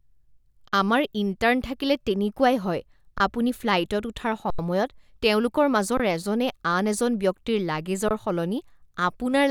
আমাৰ ইণ্টাৰ্ণ থাকিলে তেনেকুৱাই হয়। আপুনি ফ্লাইটত উঠাৰ সময়ত তেওঁলোকৰ মাজৰ এজনে আন এজন ব্যক্তিৰ লাগেজৰ সলনি আপোনাৰ